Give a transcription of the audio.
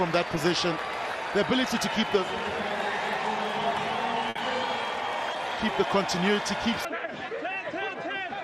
from that position. The ability to keep the keep the continuity, keeps.